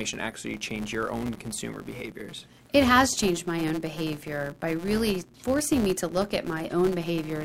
actually change your own consumer behaviors? It has changed my own behavior by really forcing me to look at my own behaviors